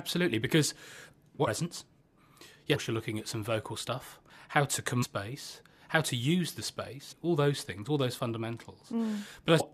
absolutely, because what presence. Yes, course, you're looking at some vocal stuff, how to command space, how to use the space all those things, all those fundamentals. Mm. But I what,